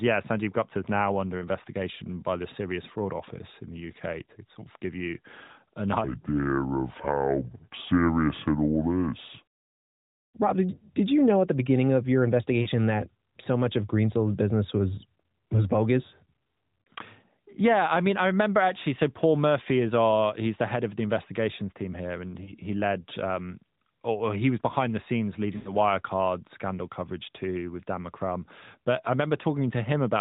yeah, Sanjeev Gupta is now under investigation by the Serious Fraud Office in the UK to sort of give you an idea of how serious it all is. Rob, did did you know at the beginning of your investigation that so much of Greensill's business was was bogus? Yeah, I mean, I remember actually. So Paul Murphy is our—he's the head of the investigations team here, and he he led um, or, he was behind the scenes leading Wirecard scandal coverage too with Dan McCrum. But I remember talking to him about